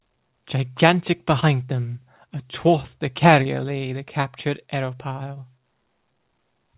Gigantic behind them, athwart the carrier lay the captured aeropile.